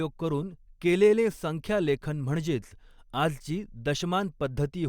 करून केलेलें संख्या लेखन म्हणजेच आजची दशमान पध्दति